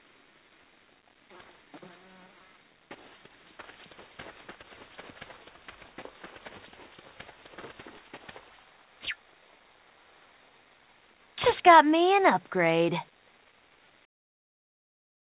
got me an upgrade.